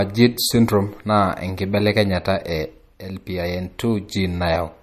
Majeed sydrome na enkibelekenyata e LPIN2 gene nayau.